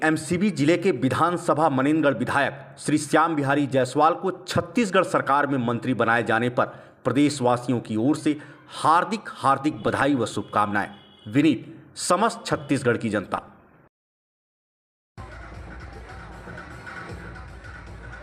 MCB जिले के विधानसभा मनेन्द्रगढ़ विधायक श्री श्याम बिहारी जायसवाल को छत्तीसगढ़ सरकार में मंत्री बनाए जाने पर प्रदेशवासियों की ओर से हार्दिक हार्दिक बधाई व शुभकामनाएं विनीत समस्त छत्तीसगढ़ की जनता